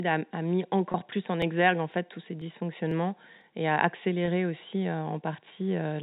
a, a, mis encore plus en exergue en fait tous ces dysfonctionnements et a accéléré aussi euh, en partie euh,